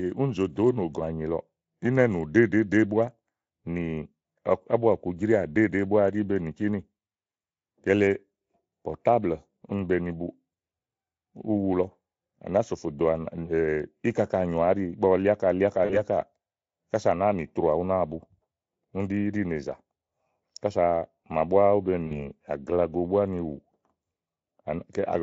únì zoò dò ówò nògò ànyi lɔɔ̀ ínɛ̀nu ɖèé ɖeé ɖèé búá nì ábua ɔ̀kujríà ɖèé ɖèé búá ɛɖí be nì kíní kele pɔ̀rtáblɛ úni beni bu úwulɔ, à nàáa sòfò ɖò íkaka lìià áɖì ígbɔ ɔwɔ sò fà ɖò ígbɔ ɔwɔ lì ákà lì ákà ákà kása à nàáa mìtroà únàa bu. Yáúní ɖí íɖinèzà kása màa búàá ówó benì àglago búá ni wù